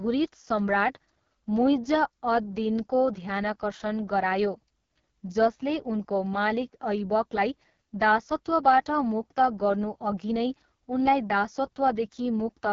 Ghurid सम्राट मुइज्ज अद् दिनको ध्यानाकर्षण गरायो, जसले उनको मालिक ऐबकलाई दासत्वबाट मुक्त गर्नुअघि नै उनलाई दासत्वदेखि मुक्त